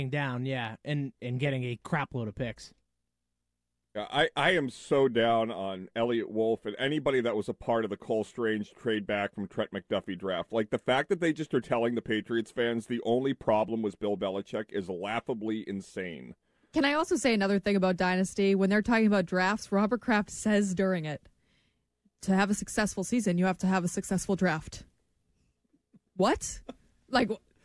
down, yeah, and and getting a crapload of picks. I, I am so down on Eliot Wolf and anybody that was a part of the Cole Strange trade back from Trent McDuffie draft. Like the fact that they just are telling the Patriots fans the only problem was Bill Belichick is laughably insane. Can I also say another thing about Dynasty? When they're talking about drafts, Robert Kraft says during it to have a successful season, you have to have a successful draft. What? like,